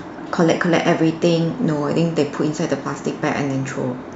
collect collect everything no I think they put inside the plastic bag and then throw